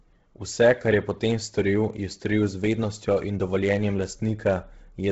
Vse, kar je potem storil, je storil z vednostjo in dovoljenjem lastnika,